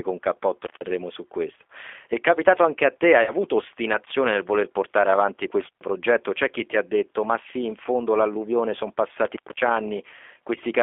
con Cappotto verremo su questo. È capitato anche a te, hai avuto ostinazione nel voler portare avanti questo progetto? C'è chi ti ha detto, ma sì, in fondo l'alluvione sono passati anni, questi